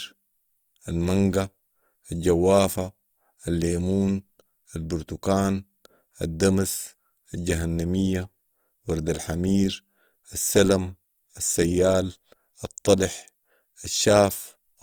،المنقه ،الجوافه ،الليمون ،البرتكان ،الدمس ،الجهنميه، ورد الحمير، السلم ،السيال ،الطلح ،الشاف